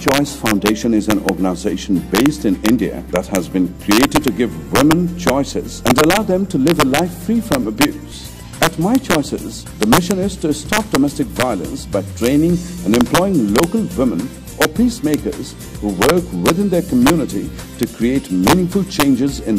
Choices Foundation is an organization based in India that has been created to give women choices and allow them to live a life free from abuse. At My Choices, the mission is to stop domestic violence by training and employing local women or peacemakers who work within their community to create meaningful changes in